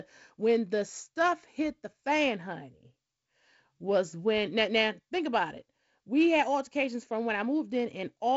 when the stuff hit the fan honey was when now, now think about it we had altercations from when i moved in in